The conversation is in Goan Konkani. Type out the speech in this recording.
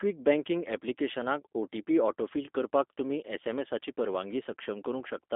बँकिंग ऍप्लिकेशनाक ओटीपी ऑटोफिल करपाक तुमी एस.एम.एसा.ची परवानगी सक्षम करूंक शकता?